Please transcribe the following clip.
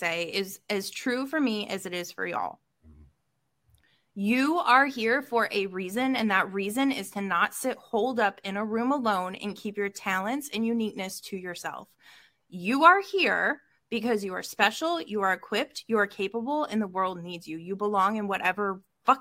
say is as true for me as it is for y'all. You are here for a reason, and that reason is to not sit holed up in a room alone and keep your talents and uniqueness to yourself. You are here because you are special, you are equipped, you are capable, and the world needs you. You belong in whatever